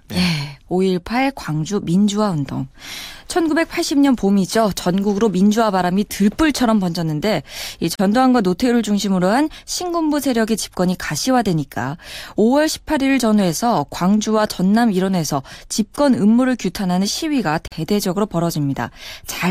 네. 예. 예. 5.18 광주 민주화 운동. 1980년 봄이죠. 전국으로 민주화 바람이 들불처럼 번졌는데 이 전두환과 노태우를 중심으로 한 신군부 세력의 집권이 가시화되니까 5월 18일 전후에서 광주와 전남 일원에서 집권 음모를 규탄하는 시위가 대대적으로 벌어집니다. 잘